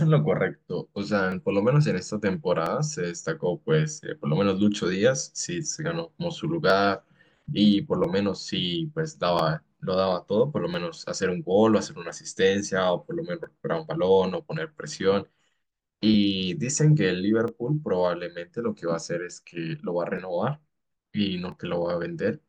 en lo correcto. O sea, por lo menos en esta temporada se destacó, pues, eh, por lo menos Lucho Díaz, sí, se ganó como su lugar y por lo menos sí, pues, daba, lo daba todo, por lo menos hacer un gol o hacer una asistencia o por lo menos recuperar un balón o poner presión. Y dicen que el Liverpool probablemente lo que va a hacer es que lo va a renovar y no que lo va a vender.